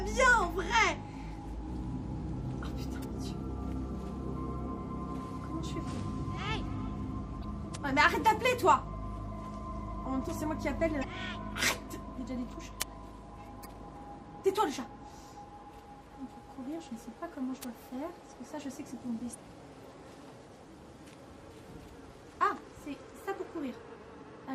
bien, en vrai Oh putain, mon dieu. Comment je fais hey Ouais, mais arrête d'appeler, toi En même temps, c'est moi qui appelle. Euh, arrête Il y a déjà des touches. Tais-toi, le chat je ne sais pas comment je dois le faire. Parce que ça, je sais que c'est pour me baisser. Ah, c'est ça pour courir.